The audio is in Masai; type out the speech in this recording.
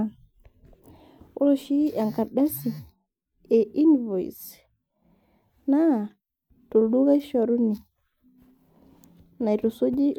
,ore oshi enkardasi e invoice naa tolduka eishoruni naitusuji